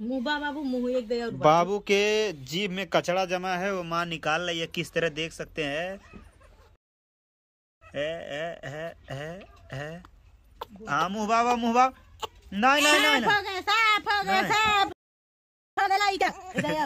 मुबा बाबू मुंह एक दे बाबू के जीभ में कचरा जमा है वो माँ निकाल रही है किस तरह देख सकते हैं हाँ मुँह बाबा मुँह बाबा नहीं नहीं